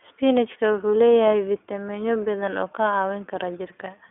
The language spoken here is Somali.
Isbaanishka waxay leedahay fiitamiino badan oo ka caawiya jidhka.